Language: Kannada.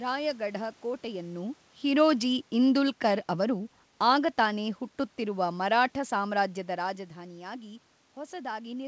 ರಾಯಗಢ ಕೋಟೆಯನ್ನು ಹಿರೋಜಿ ಇಂದುಲ್ಕರ್ ಅವರು ಆಗತಾನೆ ಹುಟ್ಟುತ್ತಿರುವ ಮರಾಠ ಸಾಮ್ರಾಜ್ಯದ ರಾಜಧಾನಿಯಾಗಿ, ಹೊಸದಾಗಿ